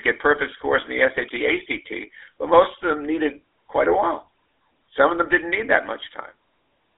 get perfect scores in the SAT, ACT, but most of them needed quite a while. Some of them didn't need that much time.